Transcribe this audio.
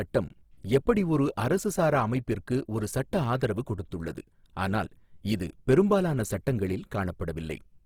சட்டம் எப்படி ஒரு அரசு சாரா அமைப்பிற்கு ஒரு சட்டஆதரவு கொடுத்துள்ளது ஆனால் இது பெரும்பாலான சட்டங்களில் காணப்படவில்லை.